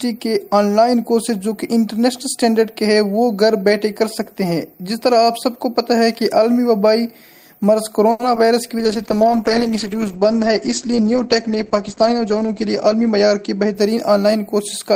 کے on line courses جو کہ انٹرنیشنل سٹینڈرڈ کے ہے وہ گھر بیٹھے کر سکتے ہیں جس طرح آپ سب کو پتہ ہے کہ عالمی وبائی مرض کرونا وائرس کی وجہ سے تمام ٹریننگ انسٹیٹیوٹس بند ہے اس لیے نیو ٹیک نے پاکستانی نوجوانوں کے لیے عالمی معیار کے بہترین آن لائن کورسز کا